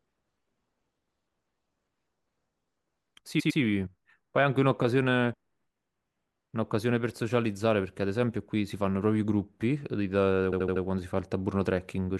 sì, poi è anche un'occasione... Un'occasione per socializzare perché ad esempio qui si fanno proprio i gruppi di- da- quando si fa il Taburno Trekking,